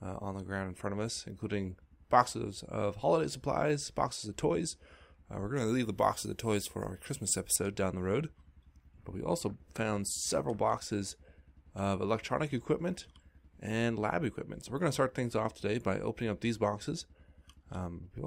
uh, on the ground in front of us, including boxes of holiday supplies, boxes of toys. Uh, we're going to leave the boxes of toys for our Christmas episode down the road. But we also found several boxes of electronic equipment and lab equipment. So we're going to start things off today by opening up these boxes. Um, we've